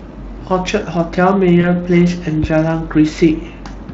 Orchard Hotel Meyer Place and Jalan Grisek